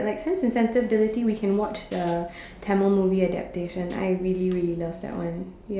like Sense and Sensibility we can watch the Tamil movie adaptation I really really love that one ya